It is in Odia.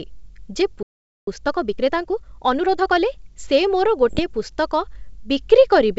ଯେ ପୁସ୍ତକ ବିକ୍ରେତାଙ୍କୁ ଅନୁରୋଧ କଲେ ସେ ମୋର ଗୋଟିଏ ପୁସ୍ତକ ବିକ୍ରି କରିବେ!